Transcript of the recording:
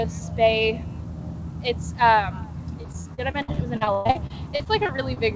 Bay. It's, um, it's, did I mention it was in LA? It's like a really big